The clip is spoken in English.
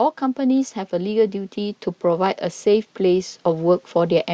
all companies have a legal duty to provide a safe place of work for their